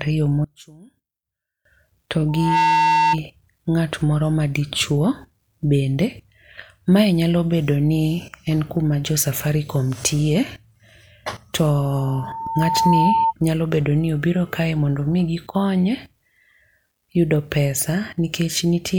ariyo mochung' to gi ng'at moro madichuo bende. Mae nyalo bedo ni en kuma jo Safaricom tie to ng'atni nyalo bedo ni obiro kae mondo migi konye yudo pesa. Nikech nitiere